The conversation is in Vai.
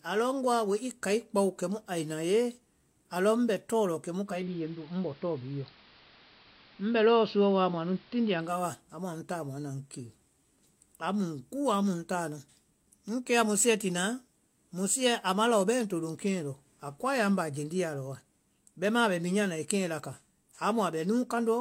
alɔ ŋ woa wi kai kpao kɛmu ai na hee, alɔ ŋbɛ tɔɔ lɔ kɛmu kai bhii ye ŋ bɔ tɔɔ bhii yɔ. Ŋbɛ lɔ́ɔ suɔ wa amu anu tindia ŋga wa, amu anu táa anda ŋ kee. Amu ŋ gúuwa amu ŋ táa nu, ŋ kea musuɛ tinaã, musuɛ a ma lao bɛɛ ŋ to loŋ keŋɛ lɔ, a koae ya ŋ báa jendea lɔ wa. Bɛimaã a bɛ minyaã na ai keŋɛ la ka, amu a bɛ núu kandɔɔ,